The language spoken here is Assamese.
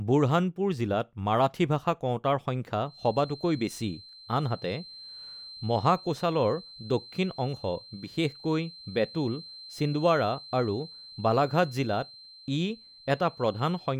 বুৰহানপুৰ জিলাত মাৰাঠী ভাষা কওঁতাৰ সংখ্যা সবাতোকৈ বেছি, আনহাতে মহাকোশালৰ দক্ষিণ অংশ, বিশেষকৈ বেতুল, ছিন্দৱাড়া আৰু বালাঘাট জিলাত ই এটা প্ৰধান